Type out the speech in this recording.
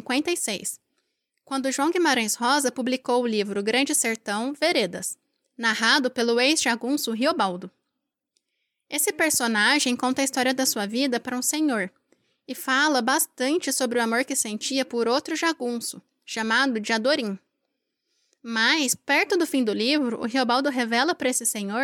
quando João Guimarães Rosa publicou o livro Grande Sertão Veredas, narrado pelo ex-jagunço Riobaldo. Esse personagem conta a história da sua vida para um senhor e fala bastante sobre o amor que sentia por outro jagunço, chamado de Adorim. Mas, perto do fim do livro, o Riobaldo revela para esse senhor